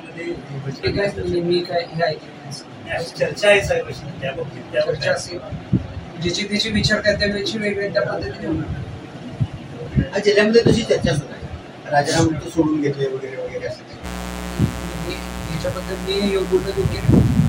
त्यामध्ये काय चर्चा आहे साहेब त्या बाबतीत त्या चर्चा असेल ज्याची तिची विचार करते त्याची वेगवेगळ्या पद्धतीने होणार जिल्ह्यामध्ये तशी चर्चा राजाराम सोडून घेतले वगैरे वगैरे मी योग्य कारण हे